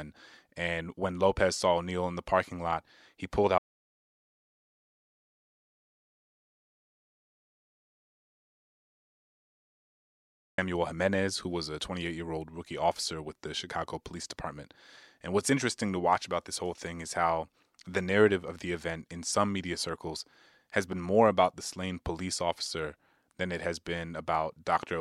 and when Lopez saw O'Neal in the parking lot, he pulled out Samuel Jimenez, who was a 28 year old rookie officer with the Chicago Police Department. And what's interesting to watch about this whole thing is how the narrative of the event in some media circles has been more about the slain police officer than it has been about Dr.